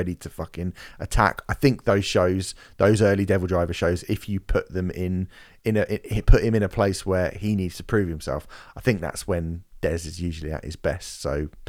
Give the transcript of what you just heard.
ready to fucking attack. I think those shows, those early Devil Driver shows, if you put them in in a it, put him in a place where he needs to prove himself, I think that's when Dez is usually at his best. So